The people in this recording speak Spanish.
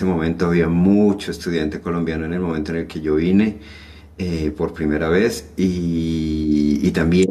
momento había mucho estudiante colombiano en el momento en el que yo vine eh, por primera vez y, y también